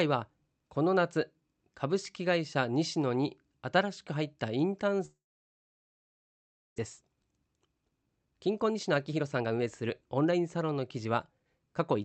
はこの夏株式会社西野に新しく入ったインターンです近婚西野昭弘さんが運営するオンラインサロンの記事は過去